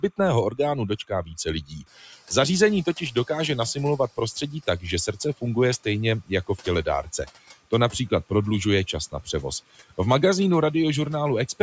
nezbytného orgánu dočká více lidí. Zařízení totiž dokáže nasimulovat prostředí tak, že srdce funguje stejně jako v těle dárce. To například prodlužuje čas na převoz. V magazínu radiožurnálu